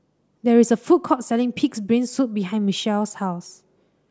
there is a food court selling pig's brain soup behind Mechelle's house